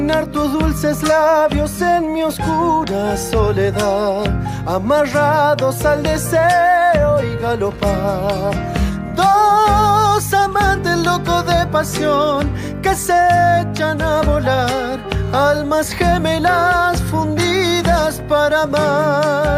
tus dulces labios en mi oscura soledad, amarrados al deseo y galopar. Dos amantes locos de pasión que se echan a volar, almas gemelas fundidas para amar.